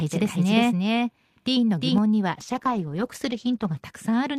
て大事ですねティーンの疑問には社会を良くするヒントがたくさんある